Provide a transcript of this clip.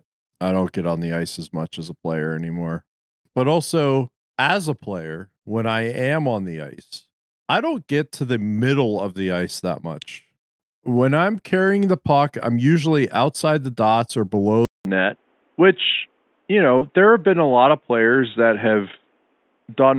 I don't get on the ice as much as a player anymore. But also, as a player, when I am on the ice, I don't get to the middle of the ice that much. When I'm carrying the puck, I'm usually outside the dots or below the net, which, you know, there have been a lot of players that have done